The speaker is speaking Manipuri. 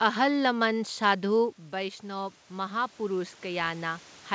ꯑꯍꯜ ꯂꯃꯟ ꯁꯥꯗꯨ ꯕꯩꯁꯅꯣꯞ ꯃꯍꯥꯄꯨꯔꯨꯁ ꯀꯌꯥꯅ